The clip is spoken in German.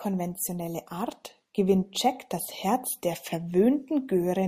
unkonventionelle Art gewinnt Jack das Herz der „verwöhnten Göre“